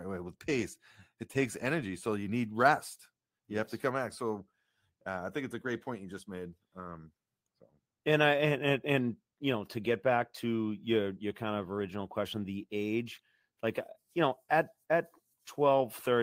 way with pace it takes energy so you need rest you have to come back so uh, i think it's a great point you just made um and I and, and and, you know to get back to your your kind of original question, the age, like uh, you know at at 12,